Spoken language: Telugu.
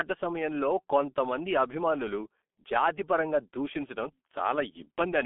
ఆట సమయంలో కొంతమంది అభిమానులు జాతిపరంగా దూషించటం చాలా ఇబ్బంది